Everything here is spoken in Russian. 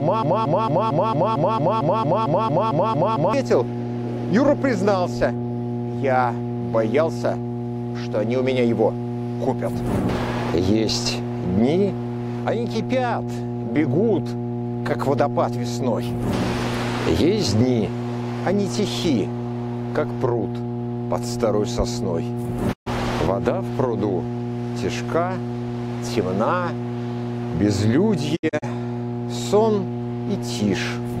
ответил, Юра признался «Я боялся, что они у меня его купят». Есть дни, они кипят, бегут, как водопад весной. Есть дни, они тихи, как пруд под старой сосной. Вода в пруду тяжка, темна, безлюдье, сон и тишь.